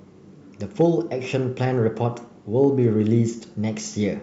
the full Action Plan report will be released next year